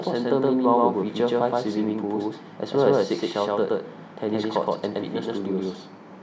sports centre meanwhile will feature five swimming pools as well as six sheltered tennis courts and fitness studios